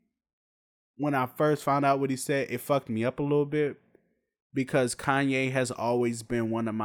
when i first found out what he said it fucked me up a little bit because kanye has always been one of my